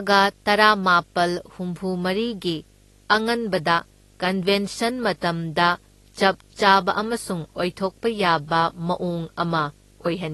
ꯑꯃꯒ ꯇꯔꯥꯃꯥꯄꯜ ꯍꯨꯝꯐꯨ ꯃꯔꯤꯒꯤ ꯑꯉꯟꯕꯗ ꯀꯟꯚꯦꯟꯁꯟ ꯃꯇꯝꯗ ꯆꯞ ꯆꯥꯕ ꯑꯃꯁꯨꯡ ꯑꯣꯏꯊꯣꯛꯄ ꯌꯥꯕ ꯃꯑꯣꯡ ꯑꯃ